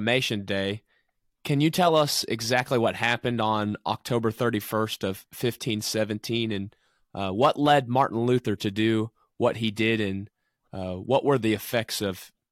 Reformation Day. Can you tell us exactly what happened on October 31st of 1517 and uh, what led Martin Luther to do what he did and uh, what were the effects of